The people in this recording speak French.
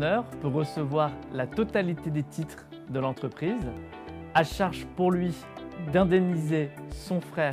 peut recevoir la totalité des titres de l'entreprise, à charge pour lui d'indemniser son frère